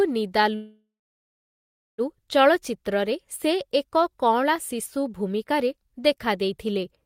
ନିଦାଲୁ' ଚଳଚ୍ଚିତ୍ରରେ ସେ ଏକ କଅଁଳାଶିଶୁ ଭୂମିକାରେ ଦେଖାଦେଇଥିଲେ,